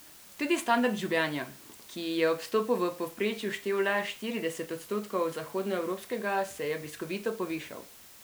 Tudi standard življenja, ki je ob vstopu v povprečju štel le štirideset odstotkov zahodnoevropskega, se je bliskovito povišal.